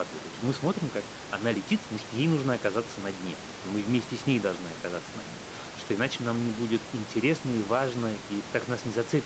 Вот мы смотрим, как она летит, потому что ей нужно оказаться на дне, потому что мы вместе с ней должны оказаться на дне, что иначе нам не будет интересно и важно, и так нас не зацепит